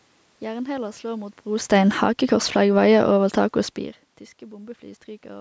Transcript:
Jernhæler slår mot brostein, hakekorsflagg vaier over tak og spir, tyske bombefly stryker